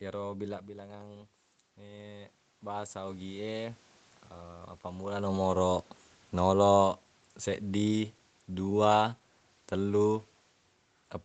yero bila-bilangang bahasa ogie mappammula nomoroq noloq seddi dua tellu